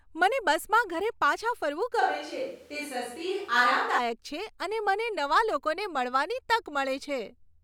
મને બસમાં ઘરે પાછા ફરવું ગમે છે. તે સસ્તી, આરામદાયક છે અને મને નવા લોકોને મળવાની તક મળે છે.